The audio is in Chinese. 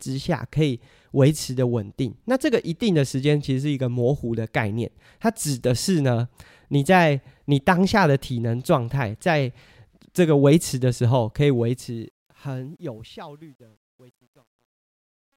之下可以。维持的稳定，那这个一定的时间其实是一个模糊的概念，它指的是呢，你在你当下的体能状态，在这个维持的时候，可以维持很有效率的维持状态。